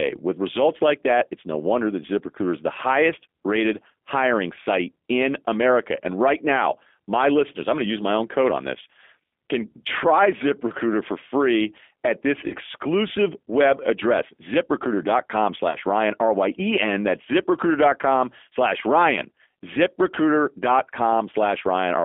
day. With results like that, it's no wonder that ZipRecruiter is the highest rated hiring site in America. And right now, my listeners, I'm going to use my own code on this, can try ZipRecruiter for free at this exclusive web address, ziprecruiter.com slash Ryen, R Y E N. That's ziprecruiter.com slash Ryen. ZipRecruiter.com slash Ryen, R